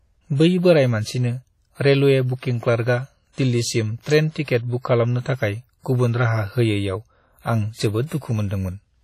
बै बोराय मानसिनो रेलवे बुकिं क्लार्कआ दिल्लीसिम ट्रेन टिकेट बुक खालामनो थाखाय गुबुन राहा होयैयाव आं जोबोद दुखु मोनदोंमोन।